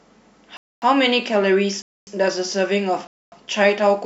how many calories does a serving of Chai Tow